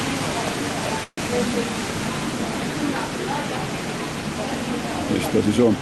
mis ta siis on,